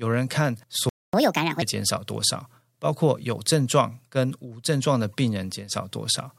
有人看所有感染会减少多少，包括有症状跟无症状的病人减少多少；